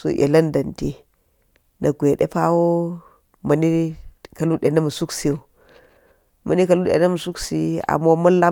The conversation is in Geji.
suk yela̱n da̱nti na̱kgwa̱i depawo mani ka̱lu dena̱m suksiu, mani kalu dena̱m suksi amo ma̱n